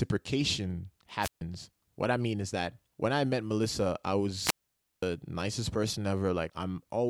reciprocation happens. What I mean is that when I met Melissa, I was the nicest person ever. Like, I'm always